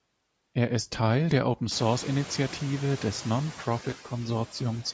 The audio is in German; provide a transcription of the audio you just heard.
Er ist Teil der Open Source Initiative des non-profit-Konsortiums